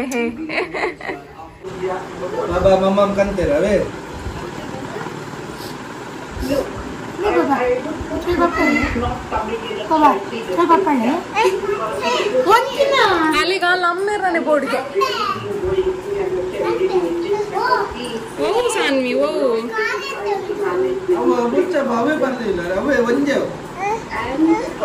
बाबा मम्मा कहाँ तेरा बे ಅವ ಮುಚ್ಚ ಅವೇ ಬರ್ಲಿಲ್ಲ ಅವೇ ಒಂದೇ